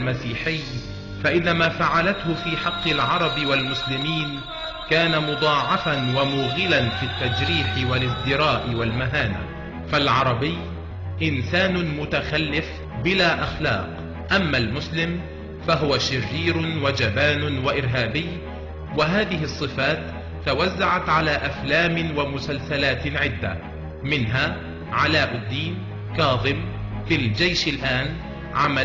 المسيحي فإن ما فعلته في حق العرب والمسلمين كان مضاعفا وموغلا في التجريح والازدراء والمهانة فالعربي إنسان متخلف بلا أخلاق أما المسلم فهو شرير وجبان وإرهابي وهذه الصفات توزعت على أفلام ومسلسلات عدة منها علاء الدين كاظم في الجيش الآن